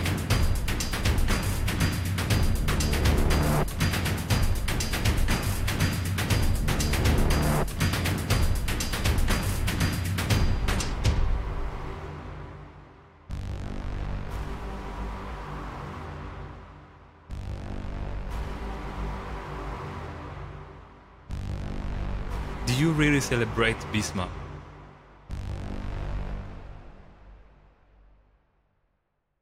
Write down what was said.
you really celebrate Bismarck?